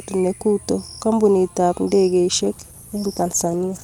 Nekuto kampunit ab ndegesiek Tanzania